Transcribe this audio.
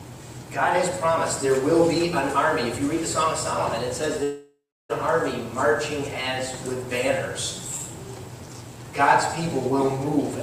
God has promised there will be an army. If you read the Song of Solomon, it says there army marching as with banners. God's people will move